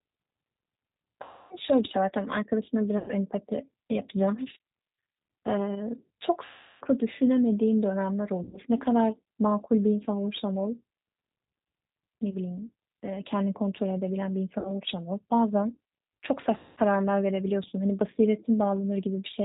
şöyle bir şey var tamam arkadaşına biraz empati yapacağım. Ee, çok sağlıklı düşünemediğin dönemler olur. Ne kadar makul bir insan olursan ol. ne bileyim e, kendini kontrol edebilen bir insan olursan ol. Bazen çok saçma kararlar verebiliyorsun. Hani basiretin bağlanır gibi bir şey